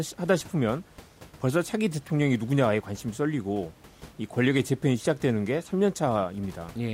하다 싶으면 벌써 차기 대통령이 누구냐에 관심이 쏠리고 이 권력의 재편이 시작되는 게 3년 차입니다.